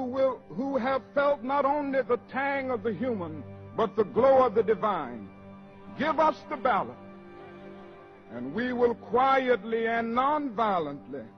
will, who have felt not only the tang of the human, but the glow of the divine. Give us the ballot, and we will quietly and nonviolently,